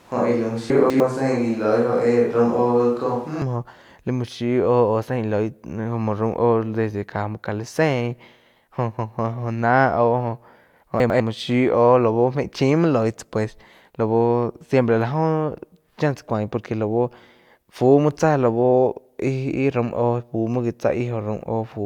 jo aíh la mui shiu oh sein íh loih óh éh raum óh ain cóh mú joh la muo shiu óh au sein íh loi ja muo raum oh desde ka la sein jo-jo náh óh, óh éh muo shiu óh lau maig chim muo loi tsá pues lau siempre lá joh chá tsá cuain por que laú fu muo tsá lau íh-íh raum óh fu muo tsa ih óh raum oh fu